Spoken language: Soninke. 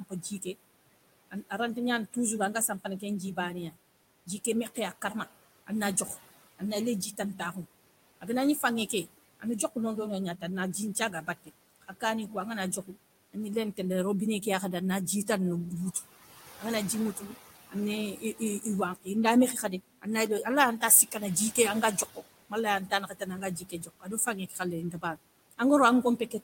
dji ké, an aranti gnana toujour anga sampana kén ndji banéya, dji ké mékhéya karma ana diokhou, ana yilé dji tana takhoundini aganagni fanŋé ké an diokho nondono gna ta ana dji nthiaga baté kha kanikou angana diokhou, an gnilén télé robiné ké ya khadi ana dji tana woutou, angana dji nŋwoutou, ani i wankhi inda mékhi khadi alay a nta sikana djianga diokho malay a nta nakhatana dji ké anga diokho ado fanŋé ké khalé inta bana. Anga ro an nkompé tassou